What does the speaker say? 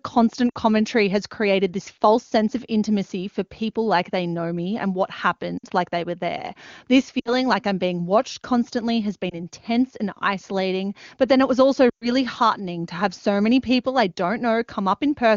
constant commentary has created this false sense of intimacy for people like they know me and what happened like they were there. This feeling like I'm being watched constantly has been intense and isolating, but then it was also really heartening to have so many people I don't know come up in